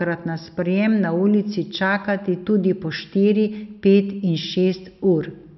na sprejem na ulici čakati tudi po štiri, pet in šest ur.